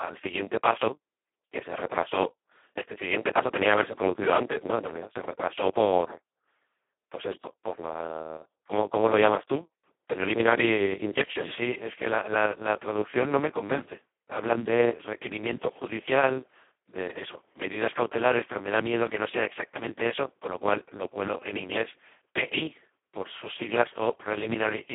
al siguiente paso, que se retrasó. Este siguiente paso tenía que haberse producido antes, ¿no? En realidad, se retrasó por, pues esto, por la... ¿Cómo, cómo lo llamas tú? Preliminary injection. Sí, es que la, la, la traducción no me convence. Hablan de requerimiento judicial, de eso, medidas cautelares, pero me da miedo que no sea exactamente eso, con lo cual lo cuelo en inglés, PI, por sus siglas, o Preliminary